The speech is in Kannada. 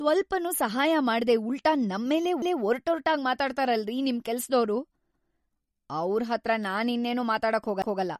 ಸ್ವಲ್ಪನೂ ಸಹಾಯ ಮಾಡ್ದೇ ಉಲ್ಟಾ ನಮ್ಮೇಲೇ ಒರ್ಟೊರ್ಟಾಗ್‌ ಮಾತಾಡ್ತರಲ್ರೀ ನಿಮ್‌ ಕೆಲ್ಸ್‌ದೋರು! ಅವ್ರ್‌ ಹತ್ರ ನಾನಿನ್ನೇನೂ ಮಾತಾಡಕ್‌ ಹೋಗಲ್ಲ,